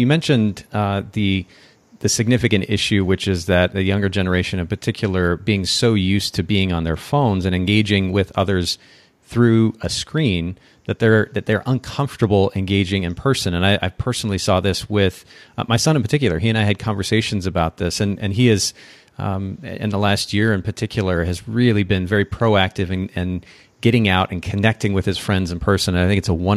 you mentioned uh, the the significant issue, which is that the younger generation in particular being so used to being on their phones and engaging with others through a screen that they're that they're uncomfortable engaging in person. And I, I personally saw this with uh, my son in particular. He and I had conversations about this, and and he is um, in the last year in particular has really been very proactive and, and getting out and connecting with his friends in person. And I think it's a